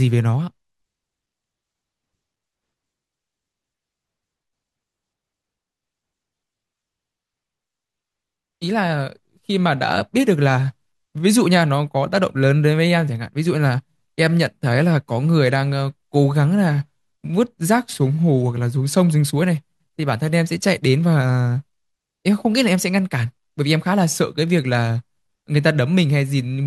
gì về nó ạ. ý là khi mà đã biết được là ví dụ nha nó có tác động lớn đến với em chẳng hạn ví dụ là em nhận thấy là có người đang ờ, cố gắng là vứt rác xuống hồ hoặc là xuống sông xuống suối này thì bản thân em sẽ chạy đến và em không nghĩ là em sẽ ngăn cản bởi vì em khá là sợ cái việc là người ta đấm mình hay gì một